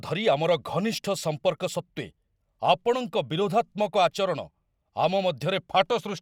ଧରି ଆମର ଘନିଷ୍ଠ ସମ୍ପର୍କ ସତ୍ତ୍ୱେ ଆପଣଙ୍କ ବିରୋଧାତ୍ମକ ଆଚରଣ ଆମ ମଧ୍ୟରେ ଫାଟ ସୃଷ୍ଟି